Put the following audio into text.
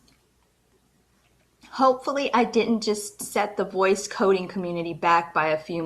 Hopefully I didn't just set the voice coding community back by a few